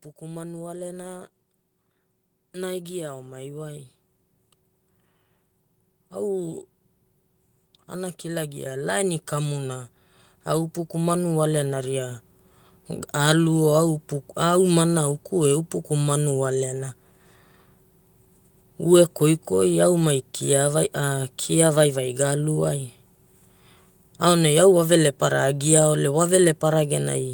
Upuku manuwalena na e gia ao mai wai. Au ana kilagia, laani kamuna au upuku manuwalena ria aaluo. Au ma Nauku e Upuku manuwalena vue koikoi aumai kia vaivai ga alu wai. Aonai au wa velepara a giaole wa Velepara genai